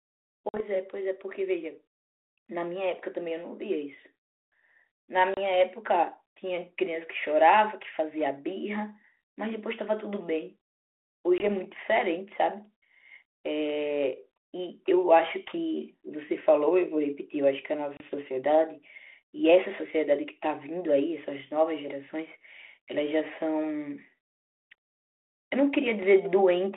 pois é, pois é, porque veja, na minha época também eu não via isso. Na minha época tinha criança que chorava, que fazia birra, mas depois estava tudo bem. Hoje muito diferente, sabe? É, E eu acho que você falou, eu vou repetir, eu acho que a nossa sociedade e essa sociedade que está vindo aí, essas novas gerações, elas já são, eu não queria dizer doente